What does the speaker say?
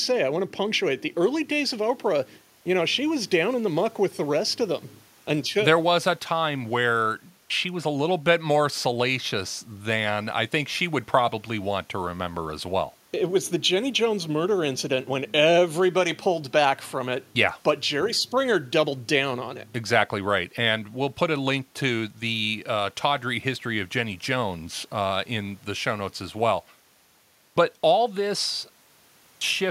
say I want to punctuate the early days of Oprah, you know, she was down in the muck with the rest of them until There was a time where she was a little bit more salacious than I think she would probably want to remember as well. It was the Jenny Jones murder incident when everybody pulled back from it. Yeah. But Jerry Springer doubled down on it. Exactly right. And we'll put a link to the uh, tawdry history of Jenny Jones uh, in the show notes as well. But all this shift